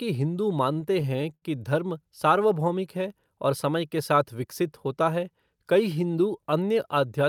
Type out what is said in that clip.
कि हिंदू मानते हैं कि धर्म सार्वभौमिक है और समय के साथ विकसित होता है, कई हिंदू अन्य आध्यात्मिक